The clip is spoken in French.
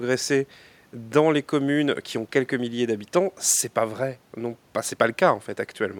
progressé dans les communes qui ont quelques milliers d'habitants, c'est pas vrai. Non, pas, c'est pas le cas en fait actuellement.